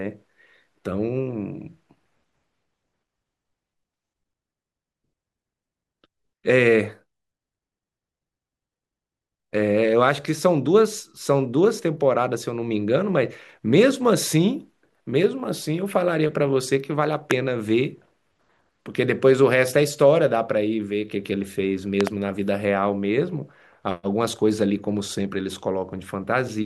né? Então, é, É, eu acho que são duas, são duas temporadas, se eu não me engano, mas mesmo assim, mesmo assim, eu falaria para você que vale a pena ver porque depois o resto é história, dá para ir ver o que que ele fez mesmo na vida real mesmo. Algumas coisas ali, como sempre, eles colocam de fantasia,